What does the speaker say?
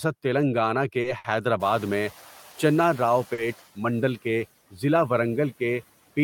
تلنگانہ کے حیدرآباد میں چناراؤپیٹ منڈل کے ضلع ورنگل کے